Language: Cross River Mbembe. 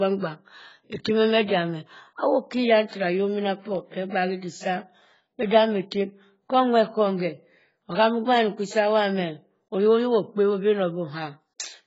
hogbang gbang etem emeh dameh. Ana wop khigam tara ayok mina por beh gbahi idik saa idam etem. Kha onwet ghom khe ogbe wani kwisa awob ha meh oyok okpebhi bii ah,